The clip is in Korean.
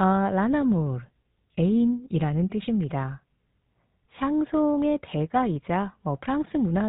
아, 라나물 애인이라는 뜻입니다. 샹송의 대가이자 뭐 프랑스